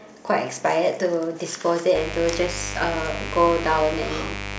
quite expired to dispose it and to just uh go down and